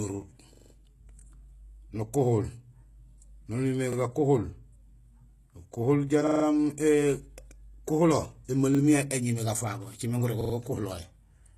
nuruur nukuhul. Naan uñumé gakuhul, nukuhul jaraam ékuhulo, émalum yayu éñumé gafago écimé guloob gukulohé,